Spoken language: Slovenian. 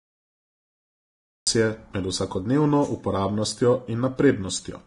ravnovesje med vsakodnevno uporabnostjo in naprednostjo.